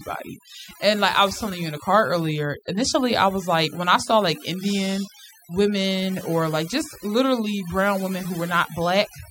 everybody. And like I was telling you in the car earlier, initially I was like, when I saw like Indian women or like just literally brown women who were not black,